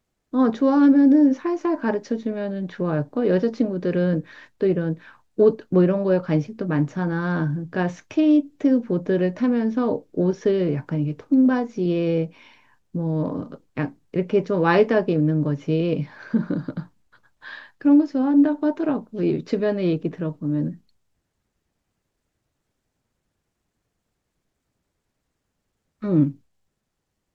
어, 좋아하면은 살살 가르쳐 주면은 좋아할 걸. 여자친구들은 또 이런 옷 뭐 이런 거에 관심도 많잖아. 그러니까 스케이트보드를 타면서 옷을 약간 이게 통바지에 뭐 약- 이렇게 좀 와일드하게 입는 거지. 그런 거 좋아한다고 하더라고. 이 주변에 얘기 들어보면. 응.